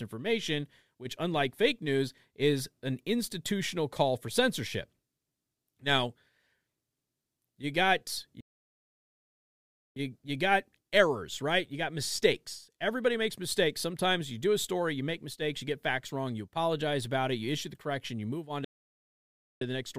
misinformation, which, unlike fake news, is an institutional call for censorship. Now, you got you you got errors, right? You got mistakes. Everybody makes mistakes. Sometimes you do a story, you make mistakes, you get facts wrong, you apologize about it, you issue the correction, you move on to the next